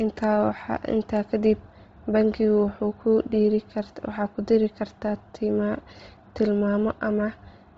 intakadib bankiga waxu kudibaya waxakudiri kartah timamiyo amah